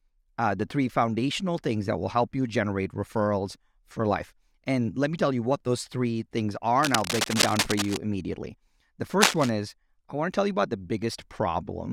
uh, the three foundational things that will help you generate referrals for life. And let me tell you what those three things are, and I'll break them down for you immediately. The first one is I want to tell you about the biggest problem